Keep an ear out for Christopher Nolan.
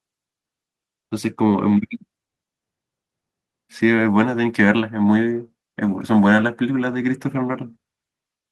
Entonces, como, es muy- sí, es buena, tienen que verla, es muy, es bu- son buenas las películas de Christopher Nolan.